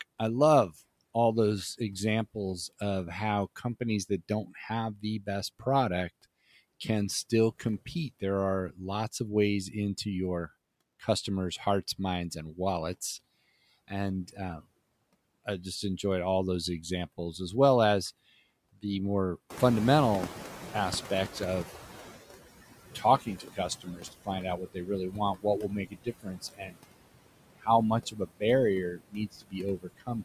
I love all those examples of how companies that don't have the best product can still compete. There are lots of ways into your customers' hearts, minds, and wallets. And uh, I just enjoyed all those examples, as well as the more fundamental aspects of talking to customers to find out what they really want, what will make a difference, and how much of a barrier needs to be overcome